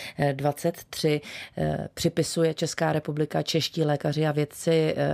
2023, e, připisuje Česká republika, čeští lékaři a vědci